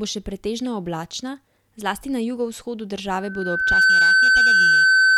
bo še pretežno oblačna, zlasti na jugovzhodu države bodo občasno rahle padavine.